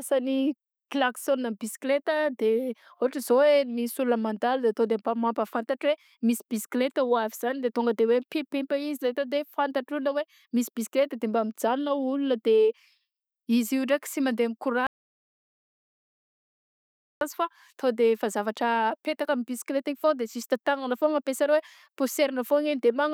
fiasan'ny klaksôna amy bisikileta de ôhatra zao hoe misy olona mandalo de to de mba mampafantatra hoe misy bisikleta ho avy zany de to de mi-pimpim izy de to de hoe fantatr'olona hoe misy bisikleta de mba mijanona ola de izy io ndraiky sy mandeha courant-gna lasantsy fa to de efa zavatra mipetaka amy bisikileta igny foagna de zista tagnana foagna ampesagna hoe poserigna foagna igny